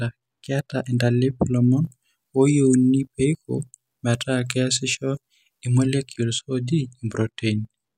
keeta intalip ilomon ooyieuni peiko metaakeesisho irmolecules ooji impuroteini.